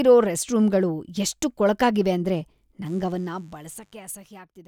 ರೆಸ್ಟ್‌ರೂಮ್ಗಳು ಎಷ್ಟ್ ಕೊಳಕಾಗಿವೆ ಅಂದ್ರೆ ನಂಗ್ ಅವನ್ನ ಬಳ್ಸಕ್ಕೇ ಅಸಹ್ಯ ಆಗ್ತಿದೆ.